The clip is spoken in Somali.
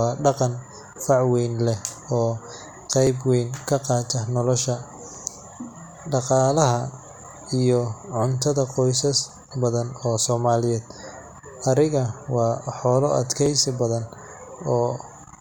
waa dhaqan fac weyn leh oo qayb weyn ka qaata nolosha, dhaqaalaha, iyo cuntada qoysas badan oo Soomaaliyeed. Arigu waa xoolo adkaysi badan oo